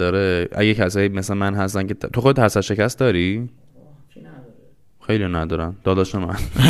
برداره اگه کسایی مثل من هستن که تو خود ترس از شکست داری خیلی ندارم داداش من